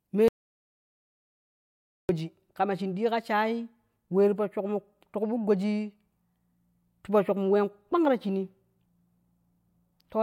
we goji dee, ka sha we wende, we ti fo shuk mu ti dku buk goji, ti fo shuknu we kpang ta shinii to,